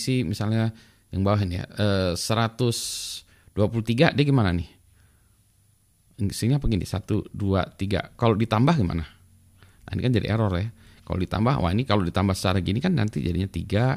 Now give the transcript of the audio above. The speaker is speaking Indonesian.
ngisi misalnya yang bawah ini ya eh, seratus dua puluh tiga dia gimana nih isinya apa gini satu dua tiga kalau ditambah gimana nah, ini kan jadi error ya kalau ditambah wah ini kalau ditambah secara gini kan nanti jadinya tiga